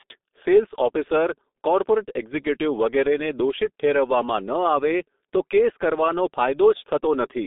Cells officer, corporate executive વગેરેને દોષિત ઠેરવવામાં ન આવે, તો કેસ કરવાનો ફાયદો જ થતો નથી.